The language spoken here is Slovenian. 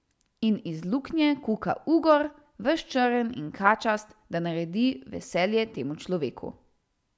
In iz luknje kuka ugor, ves črn in kačast, da naredi veselje temu človečku.